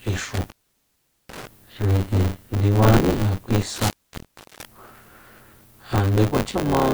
s'ui xúun ijin ndibani ja kui ja nde kuacha ma